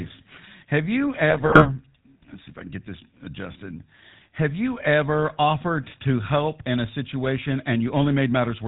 Have you ever, let's see if I can get this adjusted. Have you ever offered to help in a situation and you only made matters